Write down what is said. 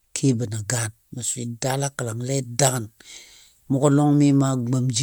kebɔ nən gaani mə swɨ daala kəlangle dangən mʊgɔ lɔng mi ma gwam